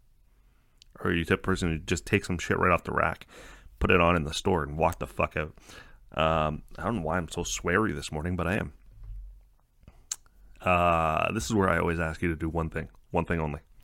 Or are you the person who just takes some shit right off the rack, put it on in the store, and walk the fuck out? Um, I don't know why I'm so sweary this morning, but I am. Uh, this is where I always ask you to do one thing, one thing only